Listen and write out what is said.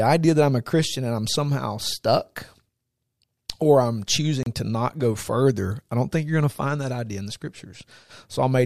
idea that I'm a Christian and I'm somehow stuck or I'm choosing to not go further, I don't think you're going to find that idea in the scriptures. Psalm